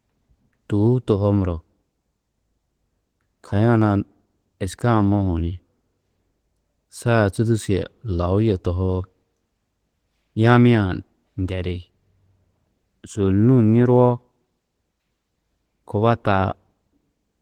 tûgohu tohoo muro kayuã nua êske-ã mohũ ni saa tûdušu yê lau yê tohoo, yaamia-ã ndedi sôllinuũ niroo, kuba taa